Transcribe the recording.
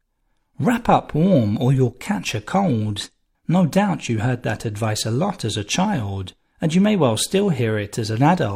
Wrap up warm or you'll catch a cold. No doubt you heard that advice a lot as a child, and you may well still hear it as an